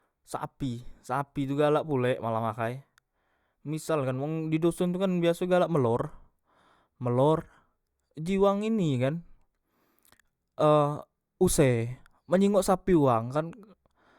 sapi sapi tu galak pulek malam ahay misal kan wong di doson tu kan biaso galak melor melor ji wang ini kan e use men jingok sapi wang kan